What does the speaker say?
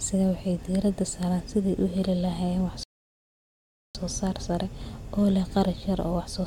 waxay diiradda saaraan sidii ay u heli lahaayeen wax-soo-saar sare oo leh kharash yar oo